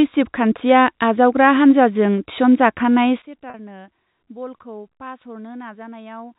receive खान्थिया आजावग्रा हान्जाजों थिसनजाखानाय सेटारनो बलखौ पास हरनो नाजानायाव